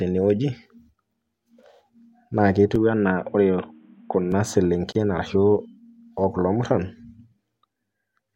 tenewueji naaketiu anaa ore kuna selenken arashuu o kulo murran,